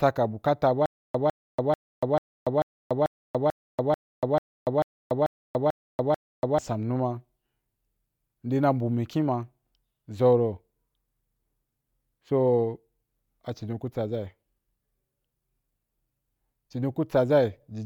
tsaka bukata bu dan numa, nd na mbu mikyin mai so acidon ku tsaʒa’i yo cidon ku tsaʒa’i jiji